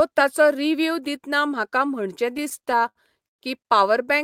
ताचो रिवीव दितना म्हाका म्हणचें दिसता की पावर बँक